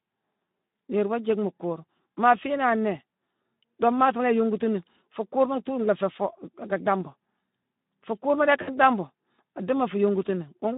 niir woo jiick mu kuur. Maa fii nangh nnéé, doomaatima la yongutuni, fuu kuurma tuu nlhaa féé foo ak dambu. Fuu kuurma déck ak dambu, adiimo fuu yongutuni. Ghune